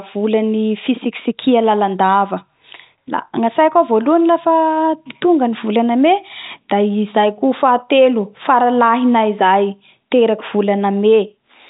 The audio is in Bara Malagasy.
vola ny fitsikitsikia lalandava la gnatsaiko ao voalohany lafa tonga ny volana mai da i zaiko fahatelo faralahinay zay teraky volana mai